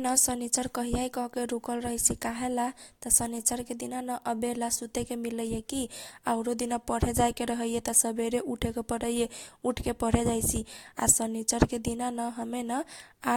न शनिचर कहीया आइ कहके रूकल रहैसी काहेला त शनिचर के दिना न अबेर ला सुतेके मिलेये की। आउरू दिना पढे जाए के रहैये त सबेरे उठेके परैये उठके परे जाइसी। आ शनिचरके दिना न हमे न